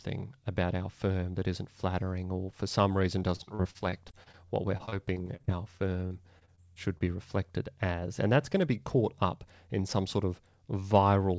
something about our firm that isn't flattering or for some reason doesn't reflect what we're hoping our firm should be reflected as. And that's going to be caught up in some sort of viral